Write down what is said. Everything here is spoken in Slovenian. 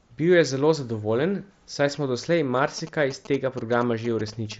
Bil je zelo zadovoljen, saj smo doslej marsikaj iz tega programa že uresničili.